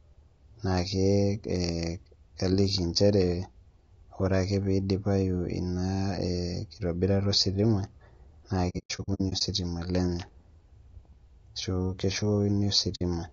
naa ke ee kaliki nchere ore ake pee idipayu ina ee kitobirata ositima naa keshukunyie ositima lenye ashu keshukokini ositima